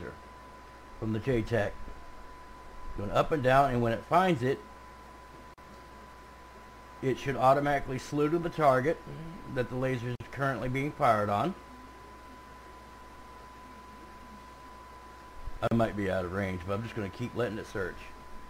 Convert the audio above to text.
from the JTAC. Going up and down, and when it finds it, it should automatically slew to the target mm-hmm. that the laser is currently being fired on. I might be out of range, but I'm just going to keep letting it search.